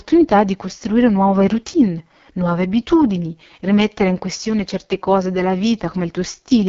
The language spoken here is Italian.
opportunità di costruire nuove routine, nuove abitudini, rimettere in questione certe cose della vita come il tuo stile